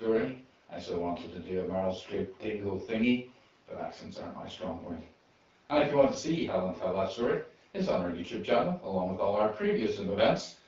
story. I so wanted to do a Meryl Streep dingo thingy, but accents aren't my strong point. And if you want to see Helen tell that story, it's on our YouTube channel, along with all our previous Zoom events.